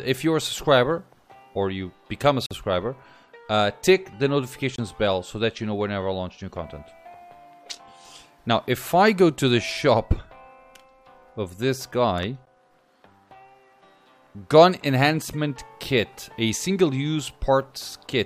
if you're a subscriber, or you become a subscriber, uh, tick the notifications bell so that you know whenever I launch new content. Now, if I go to the shop of this guy, Gun Enhancement Kit. A single-use parts kit